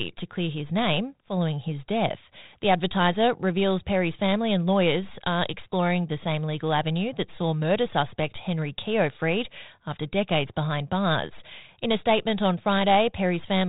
to clear his name following his death. The advertiser revealed. Perre's family and lawyers are exploring the same legal avenue that saw murder suspect Henry Keogh freed after decades behind bars. In a statement on Friday, Perre's family